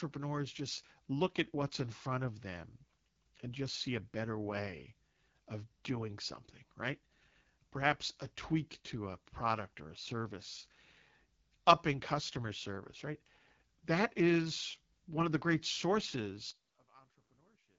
entrepreneurs just look at what's in front of them and just see a better way of doing something right perhaps a tweak to a product or a service upping customer service, right? That is one of the great sources of entrepreneurship